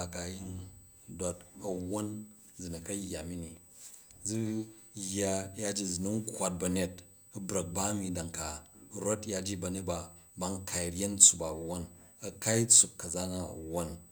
kayi dop a̱wwon zi ni ka yya mini, zi yya yaji zi ni kuwak u ba̱nyet u brak bani da̱ nka, rot yaji ba̱nyet ba, ba kai ryen tssup a awwon, a kai tssup ka̱na na awwon,